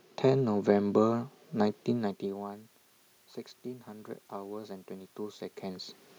ten November nineteen ninety one sixteen hundred hours and twenty two Seconds